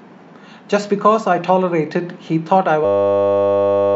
just because I tolerated he thought I was